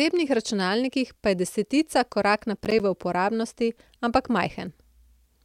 osebnih računalnikih pa je desetica korak naprej v uporabnosti, ampak majhen.